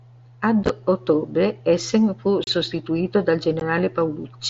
Ad ottobre Essen fu sostituito dal generale Paulucci,